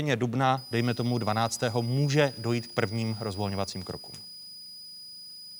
dubna, dejme tomu 12. může dojít k prvním rozvolňovacím krokům.